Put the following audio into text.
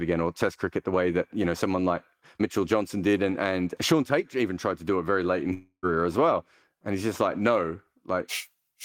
again or test cricket the way that, you know, someone like Mitchell Johnson did and, and Shaun Tait even tried to do it very late in career as well. And he's just like, no, like,